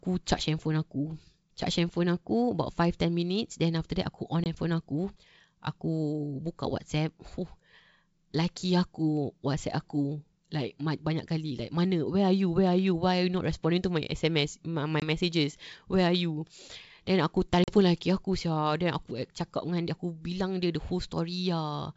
aku charge handphone aku charge handphone aku about 5-10 minutes. Then after that, aku on handphone aku. Aku buka WhatsApp. Huh. Laki aku, WhatsApp aku. Like banyak kali Like mana Where are you Where are you Why are you not responding to my SMS My, my messages Where are you Then aku telefon lelaki aku siya. Then aku eh, cakap dengan dia. Aku bilang dia the whole story ya.